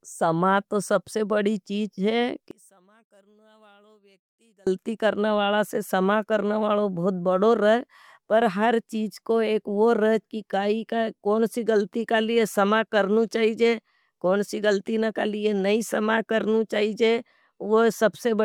समा तो सबसे बड़ी चीज है कि समा करना वालो वेक्ति गल्टी करना वाला से समा करना वालो बहुत बड़ो रहे। पर हर चीज को एक वो रहे कई कि कौन सी गल्टी का लिए समा करनु चाहिए। कौन सी गल्टी न का लिए नहीं समा करनु चाहिए वो सबसे